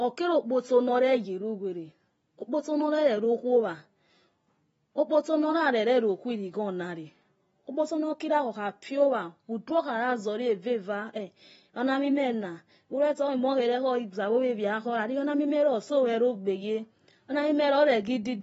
okerokpotso noregere uwere okpotso norerero kuowa okpotso norarerero khuwiri ghorari okpotso nokira khokhafiowa udu okhara zori eve eva eh oniami mema ureso khemore kho zawo wewe yakho rari onami mera osowe ro gbe yeh onamimera oregi